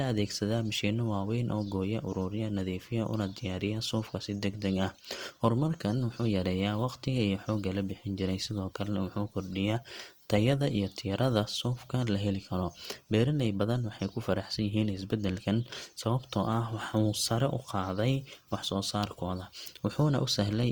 adeegsadaa mishiinno waaweyn oo gooya, ururiya, nadiifiya, una diyaariya suufka si degdeg ah. Horumarkan wuxuu yareeyay waqtiga iyo xoogga la bixin jiray, sidoo kalena wuxuu kordhiyay tayada iyo tirada suufka la heli karo. Beeraley badan waxay ku faraxsan yihiin isbedbeddelkan sababtoo ah wuxuu sare u qaaday wax-soo-saarkooda, wuxuuna u sahlay